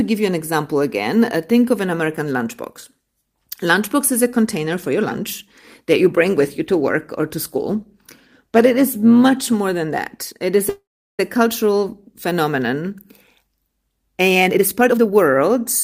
to give you an example again, uh, think of an American lunchbox Lunchbox is a container for your lunch that you bring with you to work or to school. But it is much more than that. It is a cultural phenomenon and it is part of the world